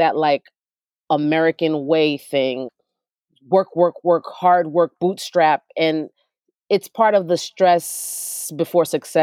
that like American way thing work, work, work, hard work, bootstrap. And it's part of the stress before success